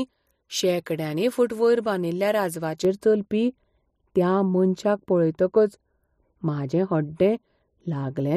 शेंकड्यांनी फूट वयर बांदिल्ल्या राजवाचेर चलपी त्या मनशाक पळयतकच म्हाजें हड्डें लागलें